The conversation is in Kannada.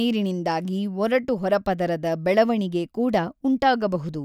ಕಣ್ಣೀರಿನಿಂದಾಗಿ ಒರಟುಹೊರಪದರದ ಬೆಳೆವಣಿಗೆ ಕೂಡ ಉಂಟಾಗಬಹುದು.